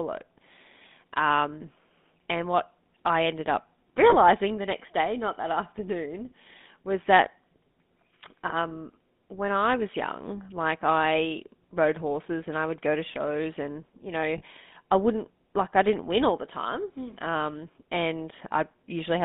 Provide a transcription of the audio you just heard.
Um, and what I ended up realizing the next day, not that afternoon, was that um, when I was young, like I rode horses and I would go to shows, and you know, I wouldn't like I didn't win all the time, mm. um, and I'd usually have